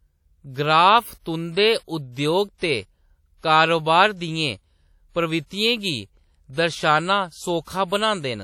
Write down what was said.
Graph तुंʼदे उद्योग ते कारोबार दियें प्रवृत्तियें गी दर्शाना सौखा बनांदे न।